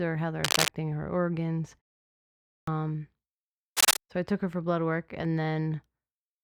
or how they're affecting her organs. Um, so I took her for blood work, and then